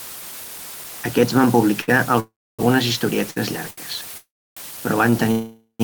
Aquests van publicar algunes historietes llargues, però van tenir